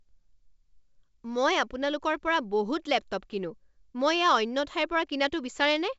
মই আপোনালোকৰ পৰা বহুত লেপটপ কিনোঁ। মই এয়া অন্য ঠাইৰ পৰা কিনাটো বিচাৰেনে?